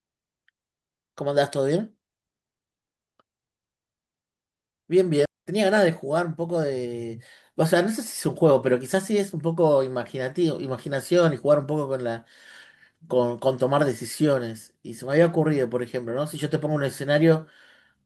¿Cómo andás? ¿Todo bien? Bien, bien. Tenía ganas de jugar un poco de... O sea, no sé si es un juego, pero quizás sí es un poco imaginativo, imaginación y jugar un poco con la, con, con tomar decisiones. Y se me había ocurrido, por ejemplo, ¿no? Si yo te pongo un escenario,